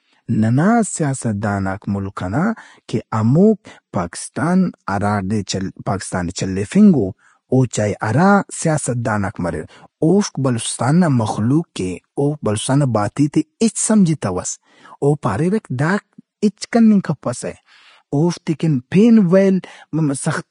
ننا سیاستداناک ملک ئنا کہ ہمو پاکستان ہرادے چل- پاکستان ئے چلیفنگ او۔ او چائہہ ہرا سیاستداناک مریر۔ اوفک بلوچستان نا مخلوق ئے بلوچستان نا بھاتیت ئے ہچ سمجھتوس او پاریرک دا ہچ کننگ کپسہ۔ اوفتے کن پین ویل، سختی